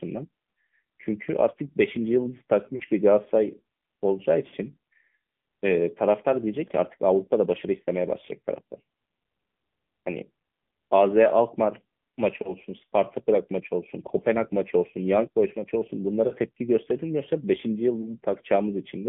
açısından. Çünkü artık beşinci yıldızı takmış bir Galatasaray olacağı için e, taraftar diyecek ki artık Avrupa'da başarı istemeye başlayacak taraftar. Hani AZ Alkmaar maçı olsun, Sparta Prag maçı olsun, Kopenhag maçı olsun, Young Boys maçı olsun bunlara tepki gösterilmiyorsa beşinci yıldızı takacağımız içindir